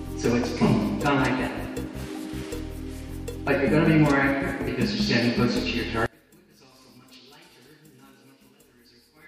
So it's boom, gone like that. But you're gonna be more accurate because you're standing closer to your target. Wood is also much lighter, not as much leather is required